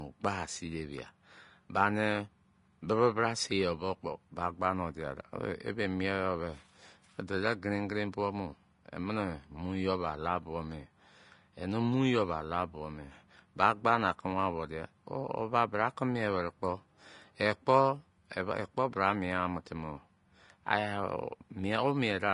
gba se de bia gba ne bebe bra sei yo bo kpo ba gba mo dia da ebe mien yo be do lo gerin gerin bo mo mene mu yo be ala bo me ene mu yo be ala bo me ba gba na keme am bo dia or ba bra ke mien were kpo ekpo bra mien mo timi mien ka nuen ka